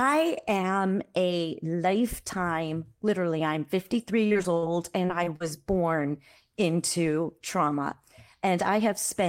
I am a lifetime, literally, I'm 53 years old and I was born into trauma. And I have spent